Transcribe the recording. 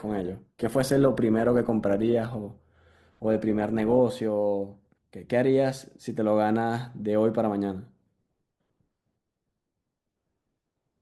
con ellos? ¿Qué fuese lo primero que comprarías o, o el primer negocio? ¿Qué, qué harías si te lo ganas de hoy para mañana?